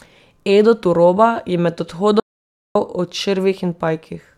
Edo Turoba je med odhodom o črvih in pajkih.